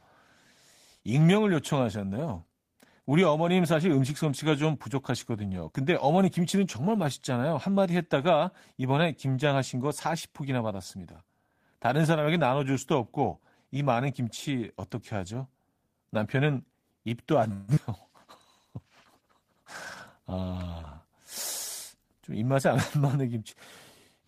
익명을 요청하셨네요. 우리 어머님 사실 음식 솜씨가 좀 부족하시거든요. 근데 어머니 김치는 정말 맛있잖아요. 한마디 했다가 이번에 김장하신 거 40포기나 받았습니다. 다른 사람에게 나눠줄 수도 없고 이 많은 김치 어떻게 하죠? 남편은 입도 안 아, 좀 입맛에 안 맞는 김치.